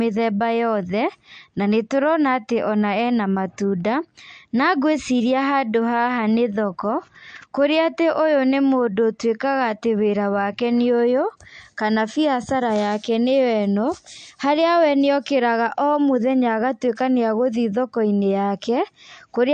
mĩthemba yothe, na nĩ tũrona atĩ ona ena matunda. Na gwĩciria handũ haha nĩ thoko ,kũrĩa atĩ ũyũ nĩ mũndũ ũtuĩkaga atĩ wĩra wake nĩ ũyũ kana biacara yake nĩyo ĩno. Harĩa we nĩ okĩraga o mũthenya agatuĩka nĩ agũthiĩ thoko-inĩ yake, kũrĩa